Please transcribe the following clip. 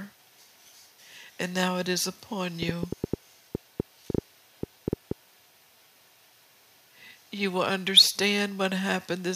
and now it is upon you. You will understand what happened